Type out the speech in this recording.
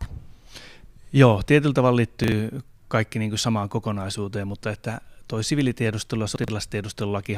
Joo, tietyllä tavalla liittyy kaikki niin kuin samaan kokonaisuuteen, mutta että toi sivilitiedustelu ja sotilastiedustelulakihan,